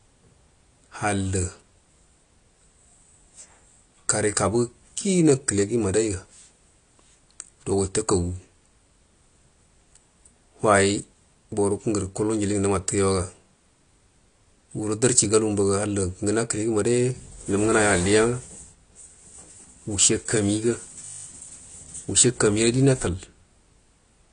hallə kare kabugu kii nakəlegi mbədaiga do wutakagu wai boru nguru kulu njili ngə nmatu yoga wulu darchi garu mbaga hallə ngu makəlegi mbudaya num ngənayo alliyanga wushe kamiga wushe kaurire di nato